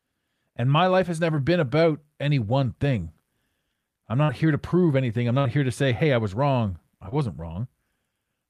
And my life has never been about any one thing. I'm not here to prove anything. I'm not here to say, hey, I was wrong. I wasn't wrong.